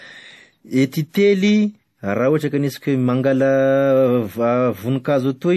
e titely raha ohatry anisika hoe mangala va vonikazo etoa